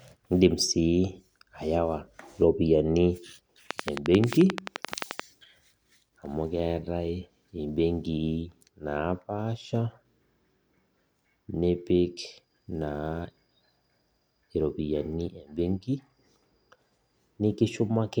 indim si atipika ropiyani embenki amu keetai imbenkii napaasha nipik naa ropiyani embenki nikishumakini